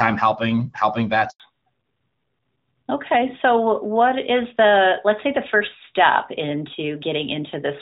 time helping helping vets. Okay, so what is the, let's say, the first step into getting into this